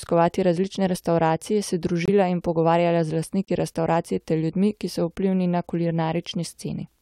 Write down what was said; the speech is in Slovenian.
obiskovati različne restavracije, se družila in pogovarjala z lastniki restavracij ter ljudmi, ki so vplivni na kulinarični sceni.